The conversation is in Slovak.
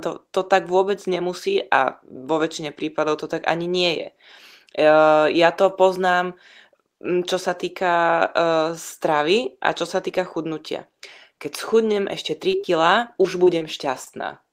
to, to tak vôbec nemusí a vo väčšine prípadov to tak ani nie je. Uh, ja to poznám uh, čo sa týka uh, stravy a čo sa týka chudnutia. Keď schudnem ešte 3 kg, už budem šťastná.